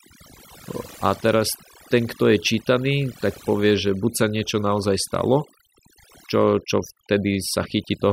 a teraz ten, kto je čítaný, tak povie, že buď sa niečo naozaj stalo, čo, čo vtedy sa chytí toho,